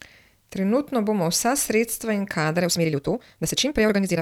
Trenutno bomo vsa sredstva in kadre usmerili v to, da se čim prej organizira